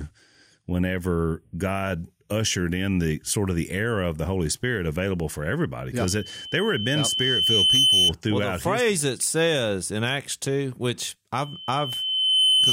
whenever God ushered in the sort of the era of the Holy Spirit available for everybody because there had been spirit filled people throughout. Well, the history. phrase it says in Acts two, which I've I've because